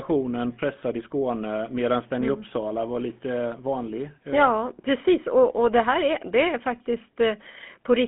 situationen pressad i Skåne medan den mm. i Uppsala var lite vanlig. Eh, ja precis och, och det här är, det är faktiskt eh, på